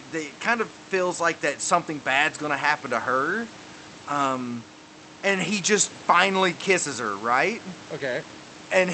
they kind of feels like that something bad's gonna happen to her. Um, and he just finally kisses her, right? Okay and